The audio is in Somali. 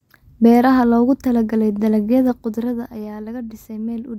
Beeraha loogu talagalay dalagyada khudradda ayaa laga dhisay meel u